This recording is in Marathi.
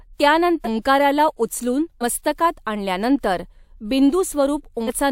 त्यानंतर ॐकाराला उचलून मस्तकात आणल्यानंतर बिंदुस्वरूप ॐकाराचा